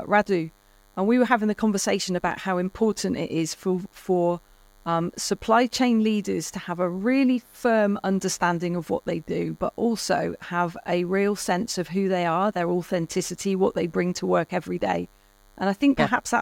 Radu, and we were having the conversation about how important it is for for um, supply chain leaders to have a really firm understanding of what they do, but also have a real sense of who they are, their authenticity, what they bring to work every day. And I think perhaps